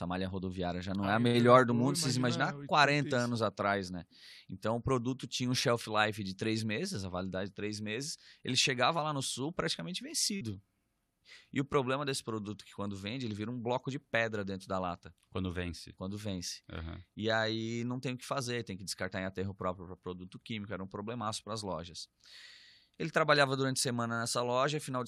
malha rodoviária já não é a melhor é do mundo, vocês imaginar né, 40 anos atrás, né? Então o produto tinha um shelf life de três meses, a validade de três meses, ele chegava lá no sul praticamente vencido. E o problema desse produto que quando vende, ele vira um bloco de pedra dentro da lata. Quando vence. Quando vence. Uhum. E aí não tem o que fazer, tem que descartar em aterro próprio para produto químico, era um problemaço para as lojas. Ele trabalhava durante a semana nessa loja, final de